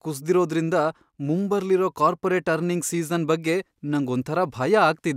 ಕುಸ್ದಿರೋದ್ರಿಂದ ಮುಂಬರ್ಲಿರೋ corporate earnings season ಬಗ್ಗೆ ನಂಗ್ ಒಂಥರ ಭಯ ಆಗ್ತಿದೆ.